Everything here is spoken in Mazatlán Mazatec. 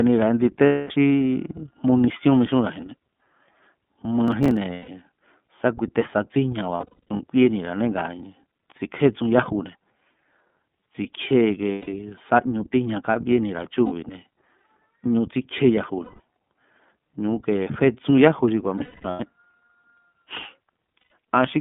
Beyanira̱ ndi xí munisíón mixúnra̱ji̱nne̱ majínne̱ sá kui tesa tsíñaba̱ kúíénira̱ane nga tsikjétsun yájune̱ tsikié ikie sá ñu tíña kábíenira̱á chúu̱bi̱ne̱ ñu tsíkjíé yajune̱ ñu ike fetsun yáju xi ku̱a̱mixunra̱ané, a̱ xi